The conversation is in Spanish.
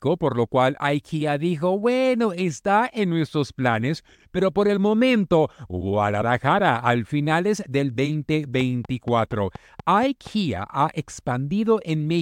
por lo cual IKEA dijo, bueno, está en nuestros planes, pero por el momento, Guadalajara al finales del 2024. IKEA ha expandido en